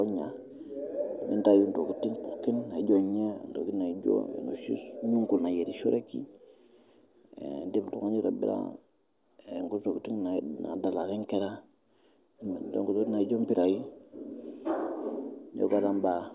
aironya nintayu ntokitin naaa ijo ninye ntokitin naa ijo kuna oshi nayerishoreki, indim ltungani aitobira nkuti tokitin nadalare nkera ntokitin naa ijo mpirai ombaa